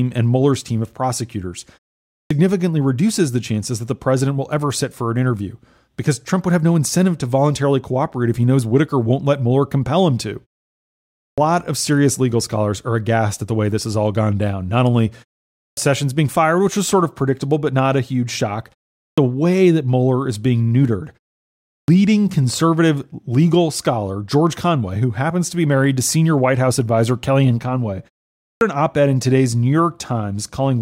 and Mueller's team of prosecutors significantly reduces the chances that the president will ever sit for an interview, because Trump would have no incentive to voluntarily cooperate if he knows Whitaker won't let Mueller compel him to. lot of serious legal scholars are aghast at the way this has all gone down. Not only Sessions being fired, which was sort of predictable but not a huge shock, but the way that Mueller is being neutered. Leading conservative legal scholar George Conway, who happens to be married to senior White House advisor Kellyanne Conway, an op ed in today's New York Times calling